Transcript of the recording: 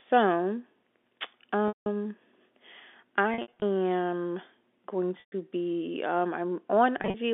so um i am going to be um i'm on ig